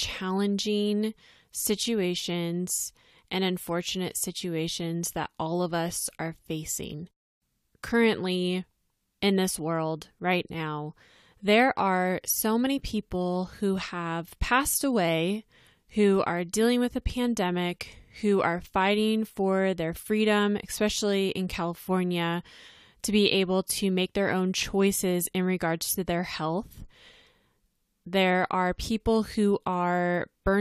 challenging situations and unfortunate situations that all of us are facing. Currently, in this world, right now, there are so many people who have passed away, who are dealing with a pandemic, who are fighting for their freedom, especially in California, to be able to make their own choices in regards to their health. There are people who are burnt